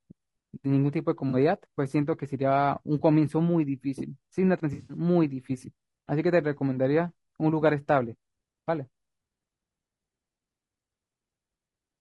de ningún tipo de comodidad, pues siento que sería un comienzo muy difícil, sí, una transición muy difícil. Así que te recomendaría un lugar estable, ¿vale?